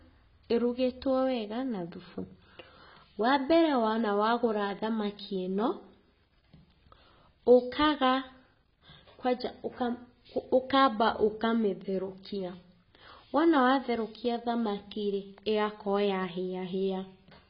ĩrugĩtwo wega na thubu. Wa mbere wona wagũra thamaki ĩno, ũkaga kwanja ũkamba ũkamĩtherũkia, wona watherũkia thamaki ĩ, ĩgakorwo yahĩa hĩa.